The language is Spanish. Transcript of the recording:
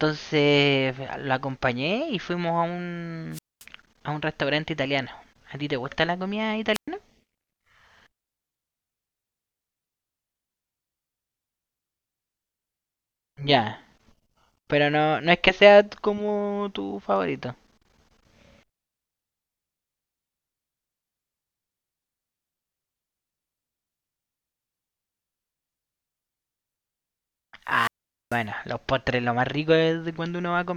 entonces lo acompañé y fuimos a un, a un restaurante italiano. ¿A ti te gusta la comida italiana? Ya, pero no, no es que sea t- como tu favorito. los postres lo más rico es de cuando uno va a comer.